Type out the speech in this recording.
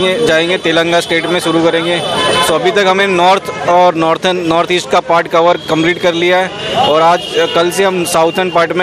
जाएंगे तेलंगा स्टेट में शुरू करेंगे सो तो अभी तक हमें नॉर्थ और नॉर्थन नॉर्थ ईस्ट का पार्ट कवर कंप्लीट कर लिया है और आज कल से हम साउथर्न पार्ट में